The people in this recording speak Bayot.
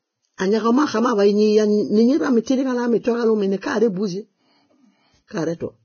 . Añaġomaxamaḃay ñiyyaninirami tíriġalami tóġalomene, karebuĵe, karetuo.